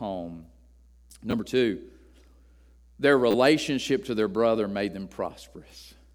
home. Number two, their relationship to their brother made them prosperous.